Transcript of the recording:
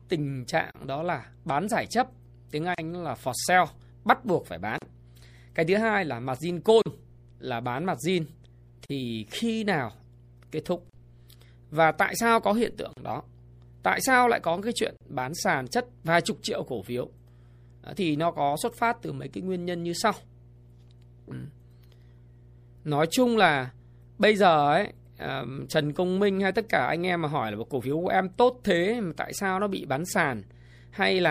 tình trạng đó là bán giải chấp tiếng Anh là for sale bắt buộc phải bán cái thứ hai là margin call là bán margin thì khi nào kết thúc và tại sao có hiện tượng đó tại sao lại có cái chuyện bán sàn chất vài chục triệu cổ phiếu à, thì nó có xuất phát từ mấy cái nguyên nhân như sau ừ. nói chung là bây giờ ấy à, Trần Công Minh hay tất cả anh em mà hỏi là một cổ phiếu của em tốt thế mà tại sao nó bị bán sàn hay